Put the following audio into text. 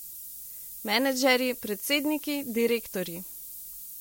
Menedžerji, predsedniki, direktorji ...